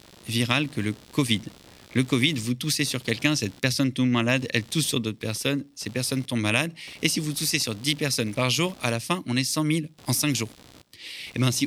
virale que le Covid. Le Covid, vous toussez sur quelqu'un, cette personne tombe malade, elle tousse sur d'autres personnes, ces personnes tombent malades. Et si vous toussez sur 10 personnes par jour, à la fin, on est 100 000 en 5 jours. Eh bien, si